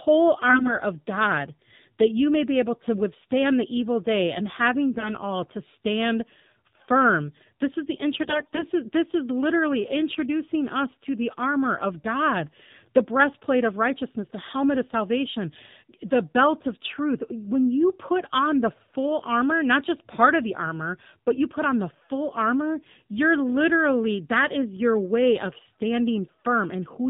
whole armor of God, that you may be able to withstand the evil day, and having done all, to stand firm. This is the introduct this is this is literally introducing us to the armor of God, the breastplate of righteousness, the helmet of salvation, the belt of truth. When you put on the full armor, not just part of the armor, but you put on the full armor, you're literally that is your way of standing firm and who